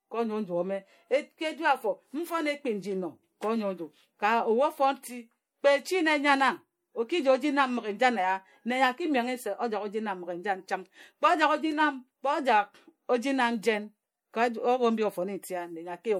Ka onyoe nju ome e du afo mme m fon ekpin nji ka onye nju ka ebhu o fon nti echi na e nyana o ki ji nam mmǝghe njan eya nne nyo a ki menghe se o jak o ji mmǝghe njan. Kpe o jak o ji nam kpe o jak o ji nam jen ka obho mbi o fone nti a nne nyo a ki yak